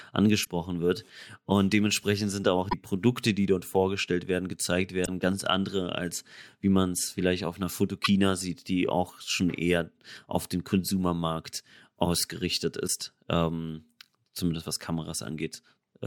angesprochen wird. Und dementsprechend sind auch die Produkte, die dort vorgestellt werden, gezeigt werden, ganz andere, als wie man es vielleicht auf einer Fotokina sieht, die auch schon eher auf den Konsumermarkt ausgerichtet ist. Ähm, zumindest was Kameras angeht. Äh,